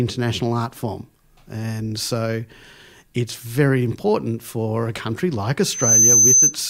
international art form, and so. It's very important for a country like Australia with its